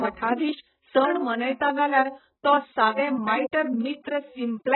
मठाधीश सण मनयता जाल्यार तो सादें माइटर मित्र सिम्पलेक्स